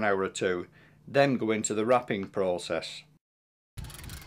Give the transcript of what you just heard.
an hour or two, then go into the wrapping process.